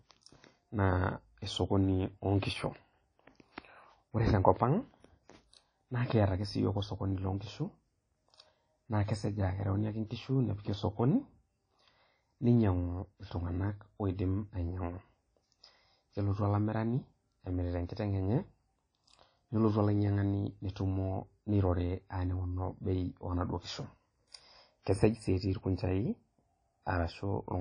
naa osokoni loonkishu, ore tenkopang' naa kiata ake osokoni loo nkishu. Naa keseja ereuni ake nkishu apiki osokoni ninyiang'u iltung'anak oidim ainyiang'u. Kelotu olamirani emirta enkiteng' enye , nelotu olainyiang'ani , nirori aning'uno bei onaduoo kishu. Kesej sii etii irkunjai arashu iltung'anak